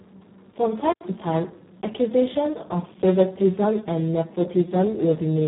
from time to time accusation of favouritism and nepotism will be made